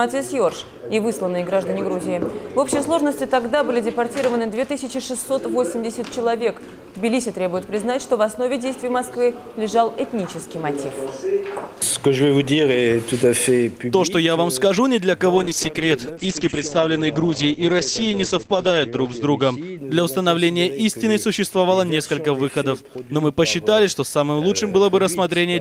Матис Йорш и высланные граждане Грузии. В общей сложности тогда были депортированы 2680 человек. Тбилиси требует признать, что в основе действий Москвы лежал этнический мотив. То, что я вам скажу, ни для кого не секрет. Иски, представленные Грузией и Россией, не совпадают друг с другом. Для установления истины существовало несколько выходов, но мы посчитали, что самым лучшим было бы рассмотрение